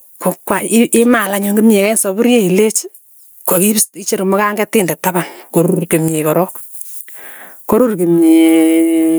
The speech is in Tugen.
ko kwa i- imaal anyun kimyee kei sapurie ilechi kokiip is icheru mukang'et inde tapan korur kimyee korok, korur kimyeeeet.